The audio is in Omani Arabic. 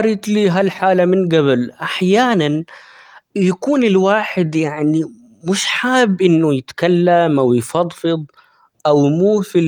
هالحالة من قبل، أحيانا يكون الواحد يعنى -م- مش حابب إنه يتكلم أو يفضفض ، أو مو فى